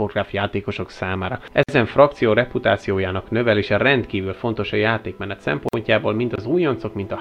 Warcraft játékosok számára. Ezen frakció reputációjának növelése rendkívül fontos a játékmenet szempontjából, mint az újoncok, mint a